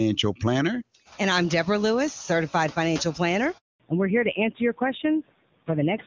financial planner. And I'm Deborah Lewis, certified financial planner. And we're here to answer your questions for the next